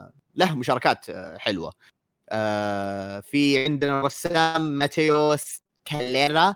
مشاركات آه، حلوه آه في عندنا الرسام ماتيوس كاليرا